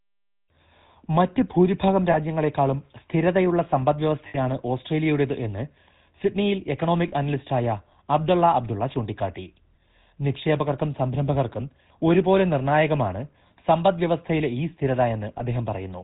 മറ്റ് ഭൂരിഭാഗം രാജ്യങ്ങളെക്കാളും സ്ഥിരതയുള്ള സമ്പദ്വ്യവസ്ഥയാണ് ഓസ്ട്രേലിയയുടേത് എന്ന് സിഡ്നിയിൽ എക്കണോമിക് അനലിസ്റ്റായ അബ്ദുള്ള അബ്ദുള്ള ചൂണ്ടിക്കാട്ടി നിക്ഷേപകർക്കും സംരംഭകർക്കും ഒരുപോലെ നിർണായകമാണ് സമ്പദ്വ്യവസ്ഥയിലെ ഈ സ്ഥിരത എന്ന് അദ്ദേഹം പറയുന്നു